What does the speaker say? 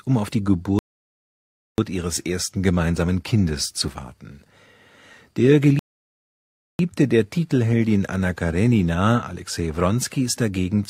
um auf die Geburt ihres ersten gemeinsamen Kindes zu warten. Der Geliebte der Titelheldin Anna Karenina, Alexei Wronski, ist dagegen